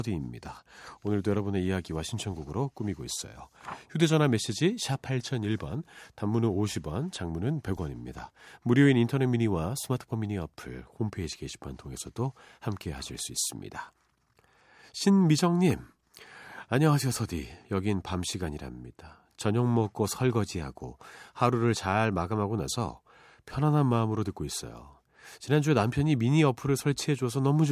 서디입니다. 오늘도 여러분의 이야기와 신청곡으로 꾸미고 있어요. 휴대전화 메시지 샵 8001번, 단문은 50원, 장문은 100원입니다. 무료인 인터넷 미니와 스마트폰 미니 어플, 홈페이지 게시판 통해서도 함께 하실 수 있습니다. 신미정님, 안녕하세요, 서디. 여긴 밤 시간이랍니다. 저녁 먹고 설거지하고 하루를 잘 마감하고 나서 편안한 마음으로 듣고 있어요. 지난주에 남편이 미니 어플을 설치해줘서 너무